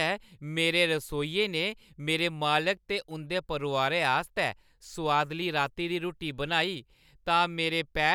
मेरे रसोइये ने मेरे मालक ते उंʼदे परोआरै आस्तै सोआदली राती दी रुट्टी बनाई तां मेरे पैर